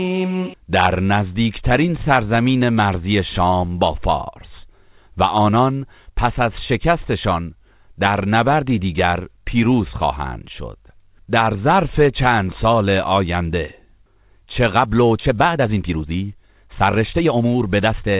در نزدیکترین سرزمین مرزی شام با فارس و آنان پس از شکستشان در نبردی دیگر پیروز خواهند شد در ظرف چند سال آینده چه قبل و چه بعد از این پیروزی سررشته امور به دست الله